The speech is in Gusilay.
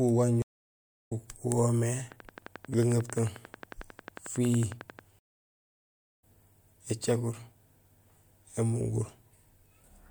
wanjo nufuk wo woomé gaŋeputung, fuyihi, écaguur, émunguur.